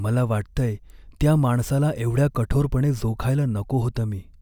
मला वाटतंय त्या माणसाला एवढ्या कठोरपणे जोखायला नको होतं मी.